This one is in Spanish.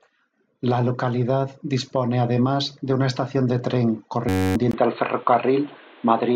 La localidad dispone, además, de una estación de tren, correspondiente al ferrocarril